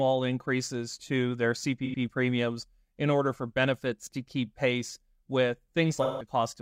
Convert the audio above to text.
increases to their CPP premiums in order for benefits to keep pace with things cost